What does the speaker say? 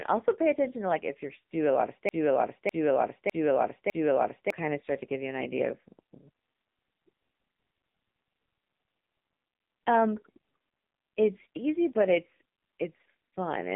also pay attention to like if you do a lot of statements, kind of start to give you an idea of um it's easy, but it's it's fun. And